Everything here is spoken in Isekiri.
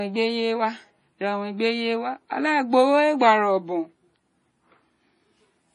éè gbi eyí wa okre gbi ogho we gba rí obon